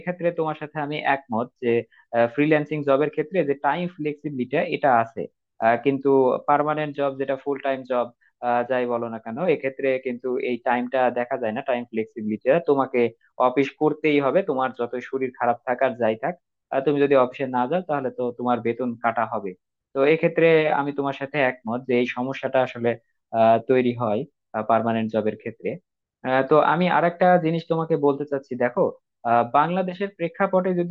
এক্ষেত্রে তোমার সাথে আমি একমত যে ফ্রিল্যান্সিং জবের ক্ষেত্রে যে টাইম ফ্লেক্সিবিলিটি এটা আছে আহ, কিন্তু পার্মানেন্ট জব যেটা ফুল টাইম জব আহ, যাই বলো না কেন এক্ষেত্রে কিন্তু এই টাইমটা দেখা যায় না টাইম ফ্লেক্সিবিলিটিটা তোমাকে অফিস করতেই হবে তোমার যত শরীর খারাপ থাক আর যাই থাক আহ, তুমি যদি অফিসে না যাও তাহলে তো তোমার বেতন কাটা হবে তো এক্ষেত্রে আমি তোমার সাথে একমত যে এই সমস্যাটা আসলে আহ, তৈরি হয় পার্মানেন্ট জবের ক্ষেত্রে আহ, তো আমি আরেকটা জিনিস তোমাকে বলতে চাচ্ছি দেখো আহ, বাংলাদেশের প্রেক্ষাপটে যদি